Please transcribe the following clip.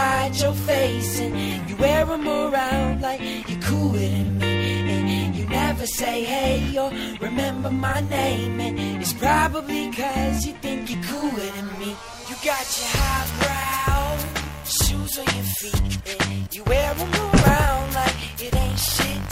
hide your face, and you wear them around like you're cooler than me. And you never say hey or remember my name, and it's probably cause you think you're cooler than me got your highbrow shoes on your feet And you wear them around like it ain't shit